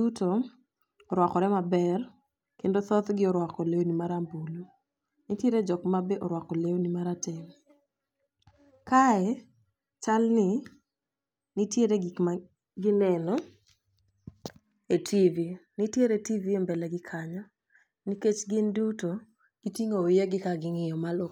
oduto orwakore maber kendo thoth gi orwako lewni marambulu. Nitiere jok mabe orwako lewni marateng'. Kae chal ni nitire gik magineno e tivi nitiere tivi e mbele gi kanyo nikech gin duto giting'o wiye gi ka ging'iyo malo